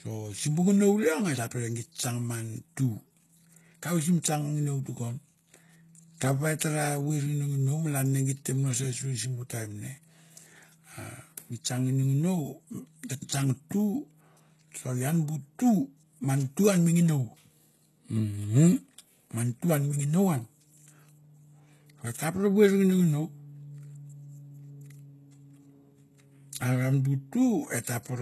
So simbu nginou leong et ta pere git tsang man tu, e kapoit na tsang nginou tukon, kap va e ta ra vuer nginonginou malan ne git tem no ser suri simbu taim ne ah mi tsang nginonginou, tsang tu, so ian bu tu, man tu an mi nginou 'umm' man tu an mi nginou an, et kap ra veur nginonginou, are an bu tu, eta poro